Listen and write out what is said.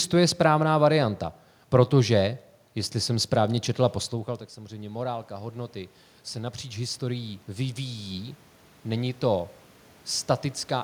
správná varianta, protože jestli jsem správně četl a poslouchal, tak samozřejmě morálka, hodnoty se napříč historií vyvíjí. Není to statická